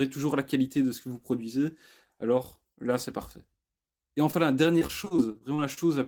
toujours la qualité de ce que vous produisez, alors là, c'est parfait. Et enfin, la dernière chose, vraiment la chose la